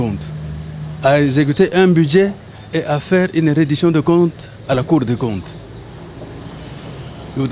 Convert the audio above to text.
comptes, à exécuter un budget et à faire une reddition de comptes à la Cour des comptes. Je